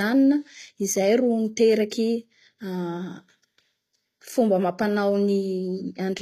resaky arapanahy amindreo